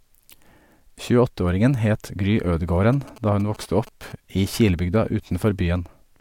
28-åringen het Gry Ødegaarden da hun vokste opp i Kilebygda utenfor byen.